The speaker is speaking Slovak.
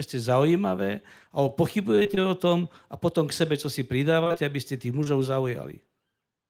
ste zaujímavé, alebo pochybujete o tom a potom k sebe čo si pridávate, aby ste tých mužov zaujali.